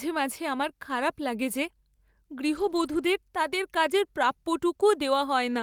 মাঝে আমার খারাপ লাগে যে গৃহবধূদের তাদের কাজের প্রাপ্যটুকুও দেওয়া হয় না।